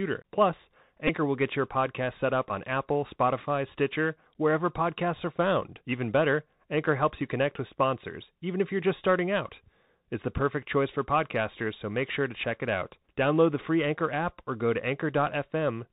Plus, Anchor will get your podcast set up on Apple, Spotify, Stitcher, wherever podcasts are found. Even better, Anchor helps you connect with sponsors, even if you're just starting out. It's the perfect choice for podcasters, so make sure to check it out. Download the free Anchor app or go to anchor.fm